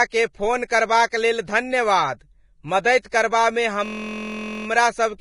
Phone करबाक लेल धन्यवाद। मदति करबामे हमरा सभकेँ